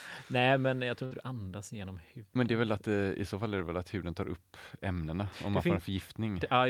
Nej men jag tror inte du andas genom huden. Men det är väl att eh, i så fall är det väl att huden tar upp ämnena om det man får en förgiftning. Det, ja